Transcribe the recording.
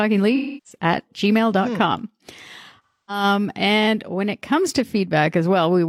Talking Leafs at gmail.com. Hmm. Um, and when it comes to feedback as well, we